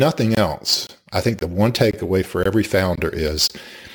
nothing else, I think the one takeaway for every founder is